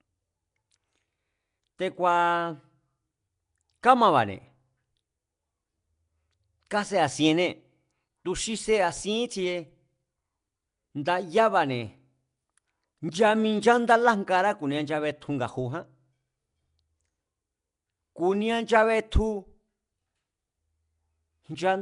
Te̱ku̱a̱ kámaba̱ne̱, sá kasa'a̱sienée̱, tu̱ xi sea̱ sien ítsie, ndayába̱ne̱ chaminchándá lájngará ku̱nia nchabetju nga̱ju̱jan, ku̱nia nchabetjun ncha